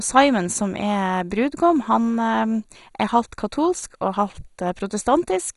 Simon, som er brudgom, han er halvt katolsk og halvt protestantisk.